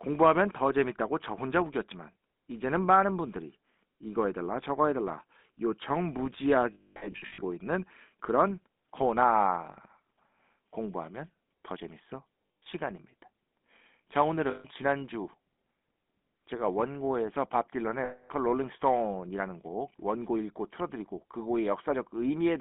공부하면 더 재밌다고 저 혼자 우겼지만 이제는 많은 분들이 이거 해달라 저거 해달라 요청 무지하게 해주시고 있는 그런 코나 공부하면 더 재밌어 시간입니다. 자 오늘은 지난주 제가 원고에서 밥 딜런의 a Rolling Stone이라는 곡 원고 읽고 틀어드리고 그 곡의 역사적 의미에